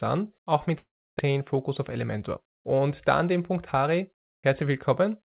an, auch mit Fokus auf Elementor. Und da an dem Punkt, Harry, herzlich willkommen.